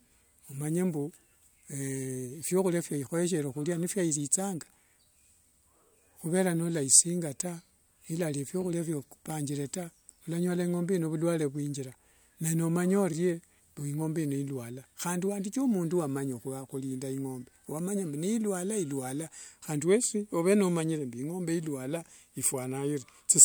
omanye mbu vyahurya vye ihoyeshere hurya nivyairichanga, ohuvera nolaisinga ta, nilarya vyahurya vyo opangire ta olanyala ing'ombe ino ovulware vwinjira, naye nomanye orye mbu ing'ombe ino ilawla, handi wandiche mundu wamanya ohurinda ing'ombe, wamanya mbu niilwala ilawla, handi wesi ove nomanyire mbu ing'ombe ilwala ifwananga iri, tsi